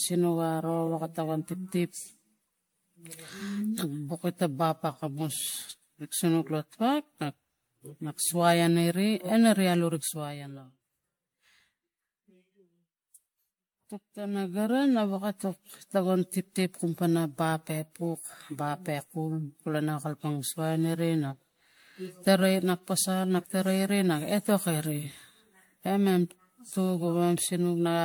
sinuk aro weka takang tiptip ta bokita bap akamus ik sinuk lo tuak e nuk suai aneri aneri alu ek suai anu baprik vila van etang nuk minang apalau ekeng sinuk aro woka takon nuk bok ita bap akamus nuk sinuk lo tuak suai an neri aneri alu ek suai anu tuk tana gara we wekatuk togan tiptip kumpena pu bape pu bape kum ko lana kalapang suai nari na tarai na pasal atarai ri na etok eri amem tu gaweng sinuk naga